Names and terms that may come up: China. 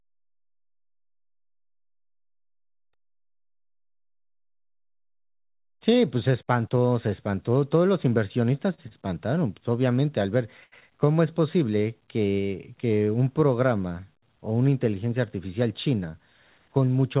Sí, pues se espantó, se espantó. Todos los inversionistas se espantaron, pues obviamente, al ver cómo es posible que, que un programa o una inteligencia artificial china, con mucho